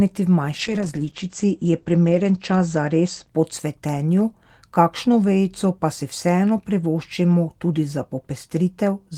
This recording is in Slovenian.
v manjši različici, je primeren čas za rez po cvetenju, kakšno vejico pa si vseeno privoščimo tudi za popestritev